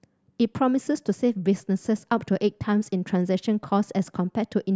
it promises to save businesses up to eight times in transaction costs as compared to